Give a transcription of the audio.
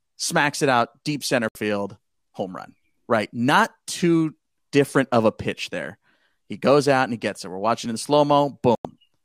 smacks it out deep center field, home run, right? Not too different of a pitch there. He goes out and he gets it. We're watching in slow mo. Boom.